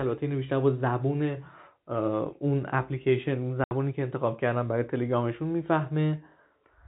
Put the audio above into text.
البته اینو بیشتر با زبون اون اپلیکیشن اون زبونی که انتخاب کردن برای تلگرامشون میفهمه